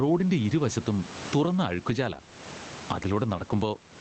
റോഡിന്റെ ഇരുവശത്തും തുറന്ന അഴുക്കുചാലാ. അതിലൂടെ നടക്കുമ്പോ